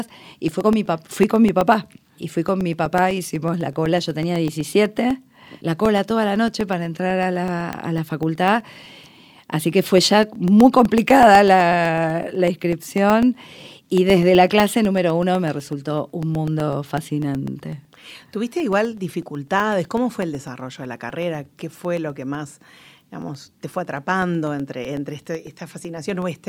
y fue con mi fui con mi papá y fui con mi papá hicimos la cola, yo tenía 17, la cola toda la noche para entrar a la, a la facultad. Así que fue ya muy complicada la, la inscripción y desde la clase número uno me resultó un mundo fascinante. ¿Tuviste igual dificultades? ¿Cómo fue el desarrollo de la carrera? ¿Qué fue lo que más digamos, te fue atrapando entre, entre este, esta fascinación o este